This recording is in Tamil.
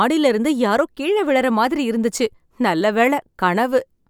மாடில இருந்து யாரோ கீழ விழற மாதிரி இருந்துச்சு, நல்ல வேள கனவு.